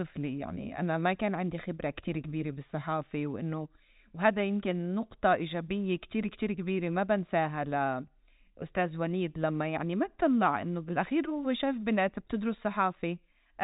الطفلي يعني انا ما كان عندي خبره كتير كبيره بالصحافه وانه وهذا يمكن نقطة إيجابية كتير كتير كبيرة ما بنساها ل أستاذ وليد لما يعني ما اطلع إنه بالأخير هو شاف بنات بتدرس صحافة